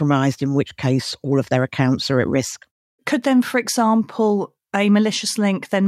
compromised, in which case all of their accounts are at risk? Could then, for example, a malicious link then